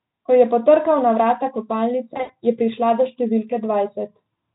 Ko je potrkal na vrata kopalnice, je prišla do številke dvajset.